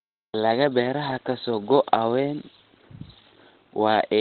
Dalagga beeraha ka soo go�a waa